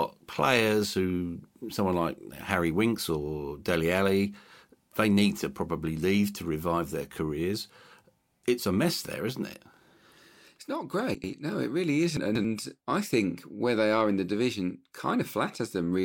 got players who, someone like Harry Winks or Dele Alli, they need to probably leave to revive their careers. It's a mess there, isn't it? It's not great. No, it really isn't. And I think where they are in the division kind of flatters them,